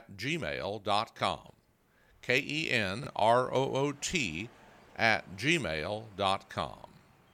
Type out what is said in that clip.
gmail.com. K E N R O O T at gmail.com.